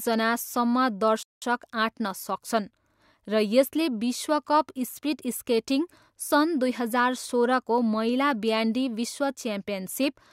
सयजनासम्म दर्शक आँट्न सक्छन् र यसले विश्वकप स्पिडस्केटिङ, सन् दुई हजार सोह्रको महिला ब्यान्डी विश्व च्याम्पियनसिप